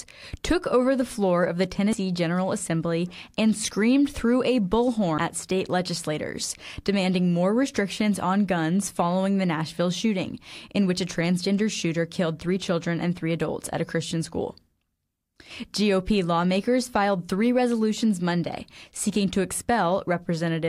took over the floor of the Tennessee General Assembly, and screamed through a bullhorn at state legislators, demanding more restrictions on guns following the Nashville shooting, in which a transgender shooter killed three children and three adults at a Christian school. GOP lawmakers filed three resolutions Monday seeking to expel Representatives